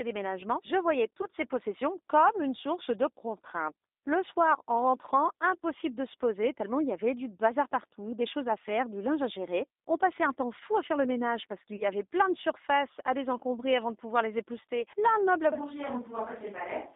déménagements, je voyais toutes ces possessions comme une source de contrainte. Le soir, en rentrant, impossible de se poser, tellement il y avait du bazar partout, des choses à faire, du linge à gérer. On passait un temps fou à faire le ménage parce qu'il y avait plein de surfaces à désencombrer avant de pouvoir les épousseter, plein de meubles à bouger avant de pouvoir passer le balai.